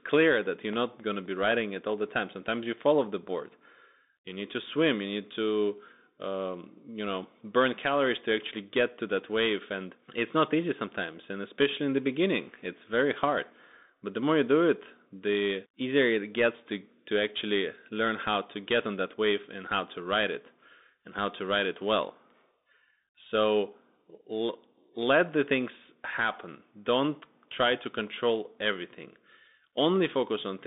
clear that you're not going to be writing it all the time. Sometimes you fall off the board. You need to swim. You need to, um, you know, burn calories to actually get to that wave. And it's not easy sometimes. And especially in the beginning, it's very hard. But the more you do it, the easier it gets to, to actually learn how to get on that wave and how to ride it and how to ride it well. So l- let the things happen. Don't try to control everything. Only focus on